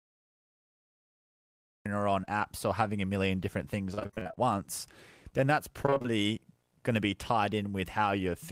or on apps or having a million different things open at once, then that's probably going to be tied in with how you feel